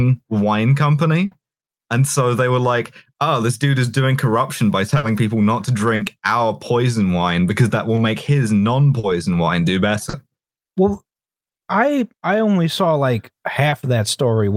wine company. And so they were like, oh, this dude is doing corruption by telling people not to drink our poison wine because that will make his non poison wine do better. Well, I I only saw like half of that story